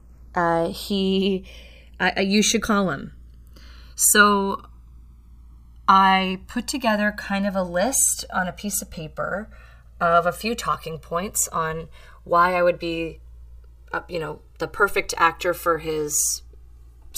uh, he, I, you should call him. So I put together kind of a list on a piece of paper of a few talking points on why I would be, uh, you know, the perfect actor for his